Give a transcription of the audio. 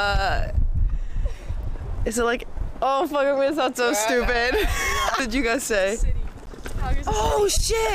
Uh, is it like? Oh fuck! I'm gonna sound so stupid. what did you guys say? City. Oh shit!